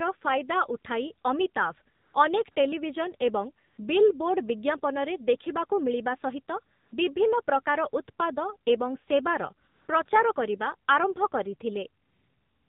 ଫାଇଦା ଉଠାଇ ଅମିତାଭ ଅନେକ ଟେଲିଭିଜନ ଏବଂ ବିଲବୋର୍ଡ଼୍ ବିଜ୍ଞାପନରେ ଦେଖିବାକୁ ମିଳିବା ସହିତ, ବିଭିନ୍ନ ପ୍ରକାର ଉତ୍ପାଦ ଏବଂ ସେବାର ପ୍ରଚାର କରିବା ଆରମ୍ଭ କରିଥିଲେ ।